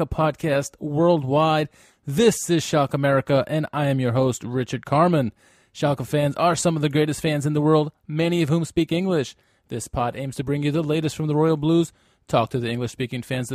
podcast worldwide. This is Schalke America and I am your host Richard Carmen. Schalke fans are some of the greatest fans in the world, many of whom speak English. This pod aims to bring you the latest from the Royal Blues, talk to the English speaking fans of